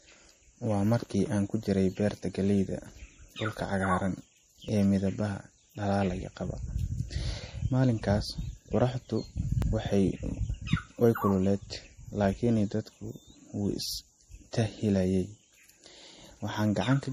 Waa markii aan ku jiray beerta galleyda, dhulka cagaaran ee midhaha dhalalay. Maalinkaas qorraxdu way kululayd, laakiin dadku wuu istaahilaay. Waxaan gacan ka